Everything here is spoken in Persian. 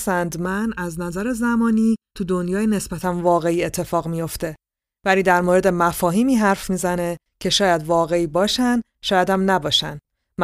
سندمن از نظر زمانی تو دنیای نسبتا واقعی اتفاق میفته. ولی در مورد مفاهیمی حرف میزنه که شاید واقعی باشن شاید هم نباشن